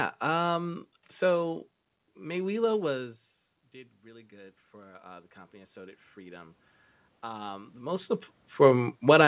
Um. So Mewilo was did really good for uh, the company, and so did Freedom. Um. Most of from what I